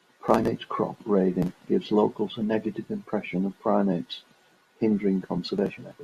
Primate crop raiding gives locals a negative impression of primates, hindering conservation